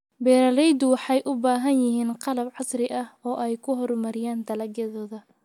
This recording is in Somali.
Beeraleydu waxay u baahan yihiin qalab casri ah oo ay ku horumariyaan dalagyadooda.